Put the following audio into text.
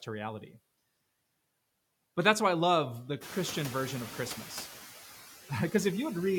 to reality. But that's why I love the Christian version of Christmas. Because if you would